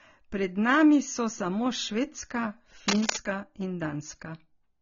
Pred nami so samo Švedska, Finska in Danska.